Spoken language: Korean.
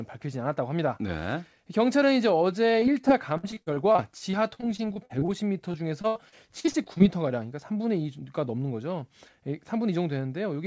밝혀지지 않았다고 합니다. 네. 경찰은 이제 어제 1차 감식 결과 지하 통신구 150m 중에서 79m 가량, 그러니까 3분의 2가 넘는 거죠. 3분의 2 정도 되는데요. 이게